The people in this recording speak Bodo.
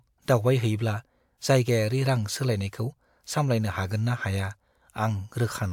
दावबायहैब्ला जायगायारि रां-सोलायनायखौ सामलायनो हागोन ना हाया, आं रोखा